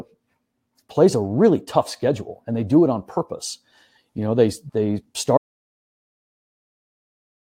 plays a really tough schedule, and they do it on purpose. You know, they they started